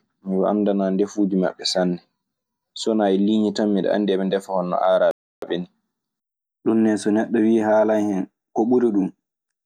,mi anndanaa ndefuuji maɓɓe sanne, sona e liŋe tan miɗo andi heɓe ndefa hono no aaraɓe ni. Ɗun nee so neɗɗo wii haalan hen ko ɓuri ɗun.